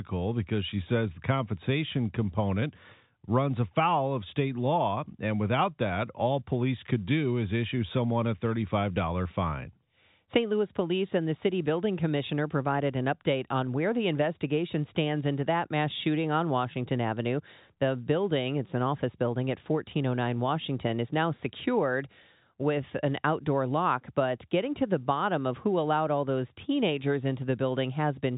because she says the compensation component runs afoul of state law. And without that, all police could do is issue someone a $35 fine. St. Louis police and the city building commissioner provided an update on where the investigation stands into that mass shooting on Washington Avenue. The building, it's an office building at 1409 Washington, is now secured with an outdoor lock, but getting to the bottom of who allowed all those teenagers into the building has been